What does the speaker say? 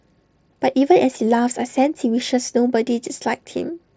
but even as he laughs I sense he wishes nobody disliked him